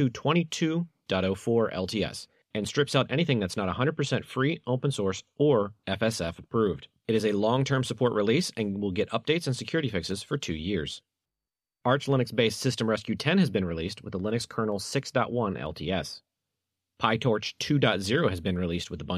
22.04 LTS and strips out anything that's not 100% free, open source, or FSF approved. It is a long term support release and will get updates and security fixes for two years. Arch Linux based System Rescue 10 has been released with the Linux kernel 6.1 LTS. PyTorch 2.0 has been released with a bunch